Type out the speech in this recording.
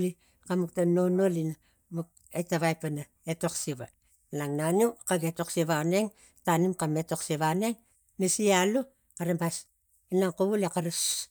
xen tang nonoi ina nuk etavai pana ngetok siva malan naniu xak etok siva au aneng tanim xan etok siva aneng nasi alu xara mas minang xuvui e xara mas